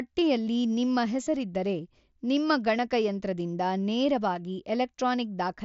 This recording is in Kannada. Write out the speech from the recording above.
ಪಟ್ಟಿಯಲ್ಲಿ ನಿಮ್ಮ ಹೆಸರಿದ್ದರೆ, ನಿಮ್ಮ ಗಣಕಯಂತ್ರದಿಂದ ನೇರವಾಗಿ ಎಲೆಕ್ಟ್ರಾನಿಕ್